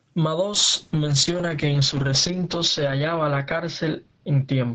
Madoz menciona que en su recinto se hallaba la cárcel en